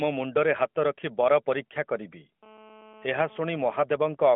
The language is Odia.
ମୁଣ୍ଡରେ ହାତରଖି ବର ପରୀକ୍ଷା କରିବି, ଏହାଶୁଣି ମହାଦେବଙ୍କ